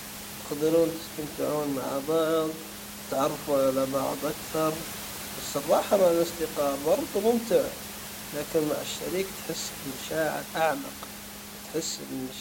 تقدرون تستمتعون مع بعظ تتعرفوا على بعظ اكثر بس الراحة مع الاصدقاء برضو ممتع لكن مع الشريك تحس بمشاعر أعمق وتحس ان